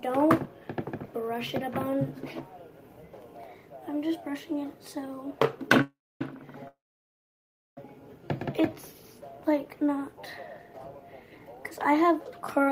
don't brush it a bun. I'm just brushing it so it's like not because I have curly,